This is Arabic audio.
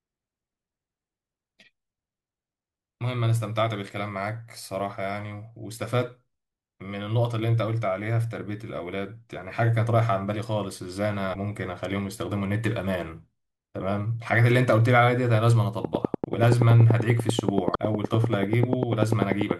المهم انا استمتعت بالكلام معاك الصراحه يعني واستفدت من النقط اللي انت قلت عليها في تربية الأولاد يعني حاجة كانت رايحة عن بالي خالص ازاي انا ممكن اخليهم يستخدموا النت بأمان تمام الحاجات اللي انت قلت لي عليها دي انا لازم اطبقها ولازم هدعيك في السبوع اول طفل هجيبه ولازم انا اجيبك